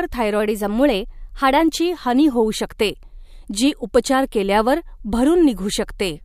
हायपरथायरॉईडीझममुळे हाडांची हानी होऊ शकते, जी उपचार केल्यावर भरून निघू शकते.